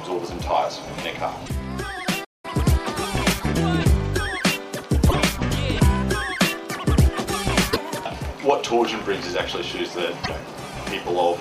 absorbers and tyres in a car. torsion brings is actually shoes that know people of